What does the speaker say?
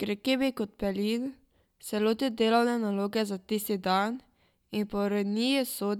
grenkimi kot pelin, se je lotil delovne naloge za tisti dan, in po ironiji usode